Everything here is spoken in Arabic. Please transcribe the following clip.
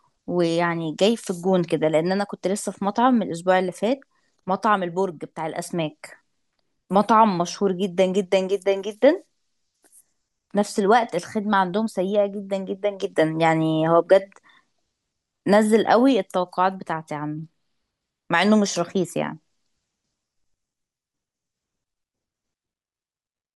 ويعني جاي في الجون كده لان انا كنت لسه في مطعم من الاسبوع اللي فات مطعم البرج بتاع الاسماك مطعم مشهور جدا جدا جدا جدا في نفس الوقت الخدمة عندهم سيئة جدا جدا جدا يعني هو بجد نزل قوي التوقعات بتاعتي عنه مع انه مش رخيص يعني